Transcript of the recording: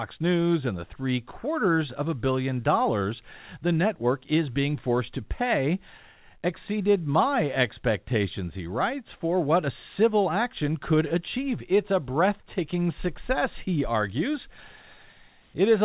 News and the three quarters of a billion dollars the network is being forced to pay exceeded my expectations, he writes, for what a civil action could achieve. It's a breathtaking success, he argues. It is a